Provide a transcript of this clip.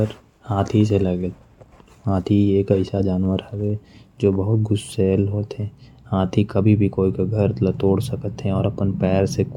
हाथी से लगेल। हाथी अपन सूंड से आदमी ल उठा के पटक सकत है। अपन पैर ले